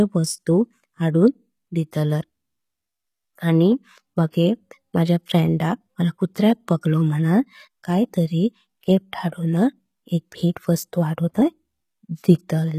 वस्तु जाई। पडतां जसा की त्याचं जेवण खेळनी या सांगला हाडुं दिलांय। आनी मगर माझ्या फ्रेंड दाक मी भावंक वायताल्या। थयसुं कयाय भयत हाडुंक तेक दिलांय।